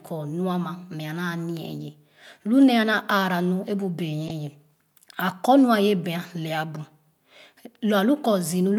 kor nu ama mɛ a naa nia ye lu nee a naa arara nu bu benyie ye a kor nu a ye bɛa lɛa bu la alu kor zii nu lu